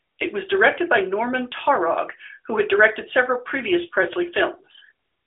It was directed by Norman Taurog, who had directed several previous Presley films.